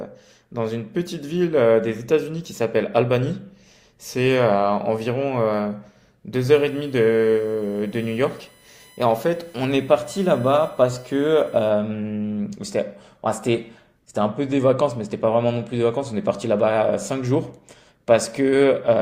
dans une petite ville euh, des États-Unis qui s'appelle Albany. C'est euh, environ euh, deux heures et demie de, de New York. Et en fait, on est parti là-bas parce que euh, c'était ouais, c'était- c'était un peu des vacances, mais c'était pas vraiment non plus des vacances. On est parti là-bas euh, cinq jours parce que